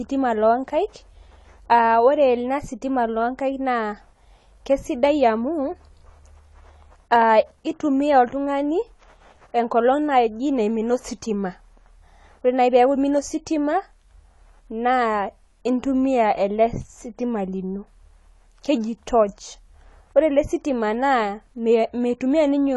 ositima loo nkaik . aa ore elesitima loo nkaik naa kesidai amu aa itumia oltung'ani enkolong naji naimina ositima . ore naji peaku imina ositima , naa intumia ele sitima kinyi. keji torch .ore ele sitima naa meitumia ninye